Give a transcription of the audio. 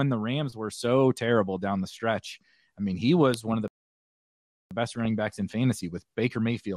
when the Rams were so terrible down the stretch, I mean, he was one of the best running backs in fantasy with Baker Mayfield